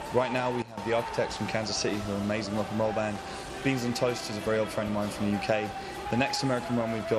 right now we have the Architects from Kansas City, who are an amazing rock and roll band. Beans on Toast is a very old friend of mine from the UK, the next American one we've got,